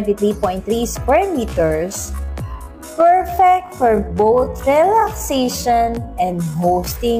23.3 square meters perfect for both relaxation and hosting